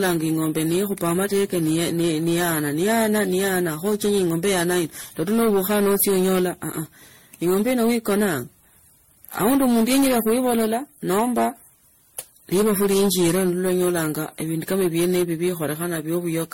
onyolanga ing’ombe nikhupanga amatoke neana neana neana kho ochenyia ing; ombe yeana hii toto nobukha nochia onyola aha ing’ombe ino ne ikonanga aundi omundu yengile khuibolala nomba libofu linjiremo noonolanga wbindu koma wbiene ibo bikholekhana bia buyeka